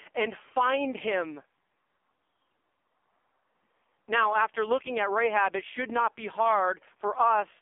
and find him. Now, after looking at Rahab, it should not be hard for us